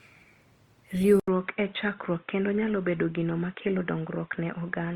Riwruok e chakruok kendo nyalo bedo gino ma kelo dongruok ne oganda.